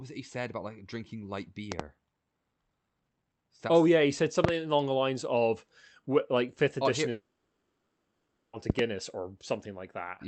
was it he said about like drinking light beer? Oh yeah, he said something along the lines of like fifth edition want a Guinness or something like that.